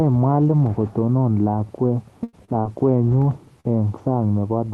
mwalimoyot kotonon lakwetnyu eng sang nebo